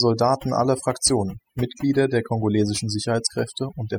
Soldaten aller Fraktionen, Mitglieder der kongolesischen Sicherheitskräfte und der